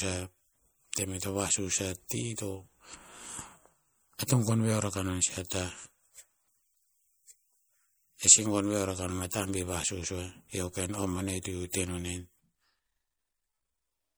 a, tem ir to vasus a ti to, e to gon veho rakah nom si a tah. Eh sih gon veho rakah no a tah bi vasus oah. I o ken o boneh eo to iu te no nen.